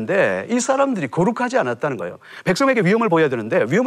되는데 이 사람들이 거룩하지 않았다는 거예요. 백성에게 위험을 보여야 되는데 위험을